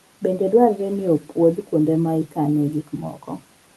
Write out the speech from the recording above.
Bende dwarore ni opwodh kuonde ma ikanoe gik moko.